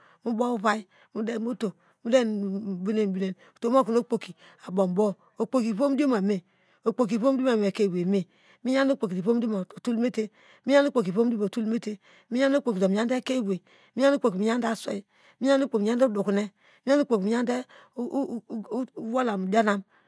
ovai mu de motor ino de inunu obine, okpoki ivom diomame moekein ewei me miyan okpoki ivomdioma otol mete, mi yande okpokido miyande ekein yewe, okpoki